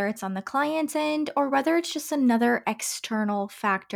it's on the client's end, or whether it's just another external factor